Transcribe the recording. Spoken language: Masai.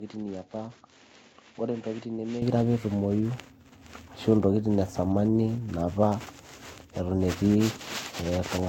intokitin yiapa ore intokitin nemeekure apa etumoyu ashu intokitin esamani napa eton etii iltung'anak